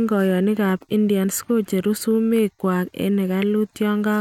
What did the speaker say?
koyonik kap indians kocheru sumek kwak eng ekalut yan